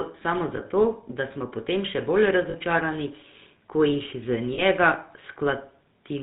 samo zato, da smo potem še bolj razočarani, ko jih z njega sklatimo.